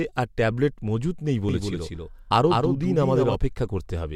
আর tablet মজুত নেই বলেছিলো। আরও দু' দিন আমাদের অপেক্ষা করতে হবে।